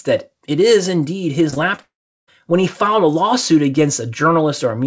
that it is indeed his laptop when he filed a lawsuit against a journalist or a